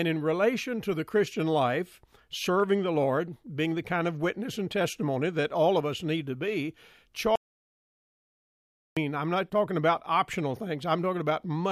in relation to the Christian life, serving the Lord, being the kind of witness and testimony that all of us need to be, choices mean, I'm not talking about optional things, I'm talking about